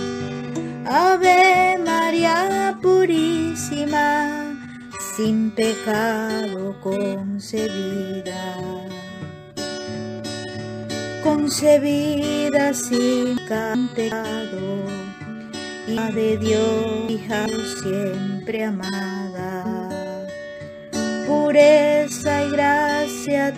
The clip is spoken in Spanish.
Ave María Purísima, sin pecado concebida. Concebida sin pecado, hija de Dios siempre amada pureza y gracia